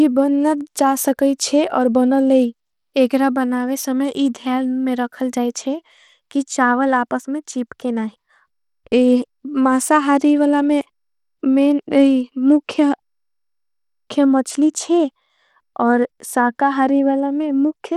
बनन जा सकाईच्छे और बनन लाई। एकरा बनावे समय इध्याय में रखल जाईच्छे। कि चावल आपस में चीप के नाई मासा। हारीवला में मुख्या मछली चे और साका। हारीवला में मुख्या